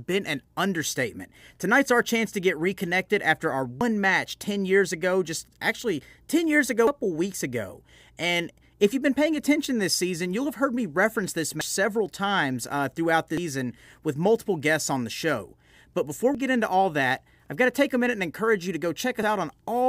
been an understatement. Tonight's our chance to get reconnected after our one match 10 years ago, just actually 10 years ago, couple weeks ago. And if you've been paying attention this season, you'll have heard me reference this match several times uh, throughout this season with multiple guests on the show. But before get into all that, I've got to take a minute and encourage you to go check us out on all